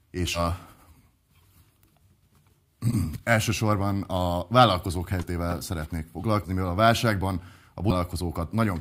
és a elsősorban a vállalkozók helyzetével szeretnék foglalkozni, mivel a válságban a budai vállalkozókat nagyon